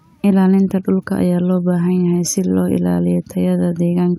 Ilaalinta dhulka ayaa loo baahan yahay si loo ilaaliyo tayada deegaanka.